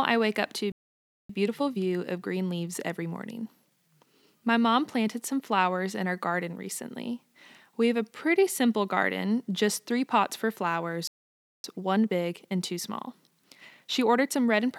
I wake up to a beautiful view of green leaves every morning. My mom planted some flowers in our garden recently. We have a pretty simple garden, just three pots for flowers, one big and two small. She ordered some red and